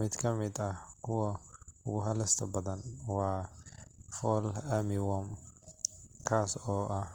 Mid ka mid ah kuwa ugu halista badan waa Fall Armyworm, kaas oo ah